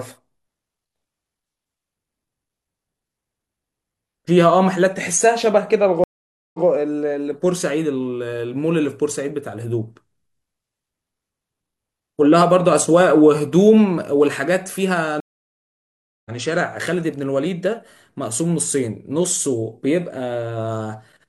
أعرفها فيها اه محلات تحسها شبه كده الغ- ال- ال- بورسعيد ال- المول اللي في بورسعيد بتاع الهدوم كلها برضو أسواق وهدوم والحاجات فيها يعني شارع خالد بن الوليد ده مقسوم نصين نصه بيبقى